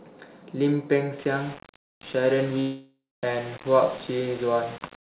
Lim Peng Siang Sharon Wee and Huang Qi Joan